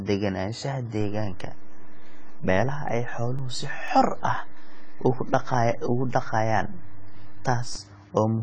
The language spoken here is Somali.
degganaanshaha deegaanka, meelaha ay xooluhu si xor ah ugu daaqayaan, taasoo